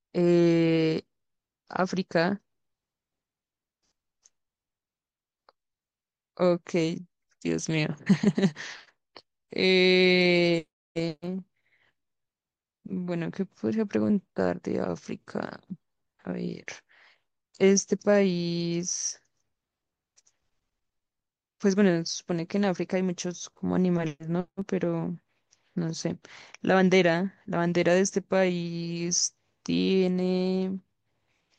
eh, África, ok, Dios mío. Eh, eh, bueno, ¿qué podría preguntar de África? A ver, este país, pues bueno, se supone que en África hay muchos como animales, ¿no? Pero no sé. La bandera, la bandera de este país tiene,